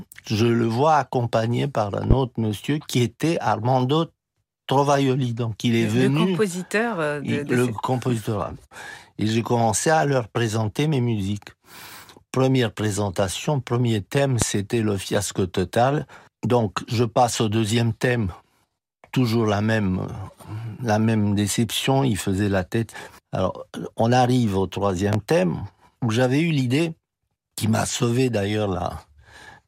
je le vois accompagné par un autre monsieur qui était Armando Trovaioli. Donc il est le venu. Compositeur euh, Le compositeur. Et j'ai commencé à leur présenter mes musiques. Première présentation, premier thème, c'était le fiasco total. Donc je passe au deuxième thème. Toujours la même, la même déception, il faisait la tête. Alors, on arrive au troisième thème, où j'avais eu l'idée qui m'a sauvé d'ailleurs la,